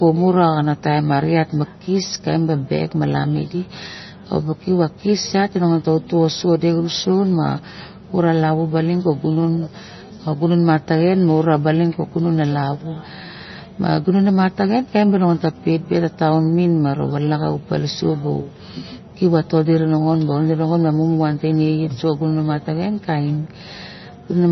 kumu ma na taem arixen ba kis ma kaim ba bek lamidi obu kip kis yat te nongon taut tuoso ma ura lavu baling ka gunon ka u lavu ma gunon mataxen ma ura baling ka gunon u lavu ma gunon i mataxen kaim bara mongon pet bere xa taon men maro laxa maupet bulusu kip i todi re nongon me mu wan ka gunone